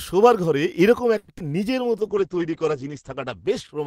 শোবার ঘরে এরকম একটা নিজের মতো করে তৈরী করা জিনিস থাকাটা বেশ